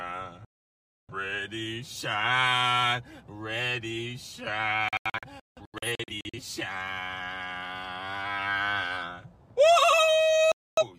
Shine. Ready, shine. Ready, shine. Ready, shine. Woo!